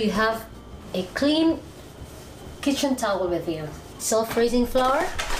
you have a clean kitchen towel with you. self-raising flour.